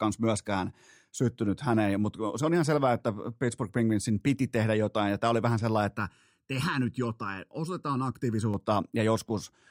kans myöskään syttynyt häneen, mutta se on ihan selvää, että Pittsburgh Penguinsin piti tehdä jotain ja tämä oli vähän sellainen, että tehdään nyt jotain, osoitetaan aktiivisuutta ja joskus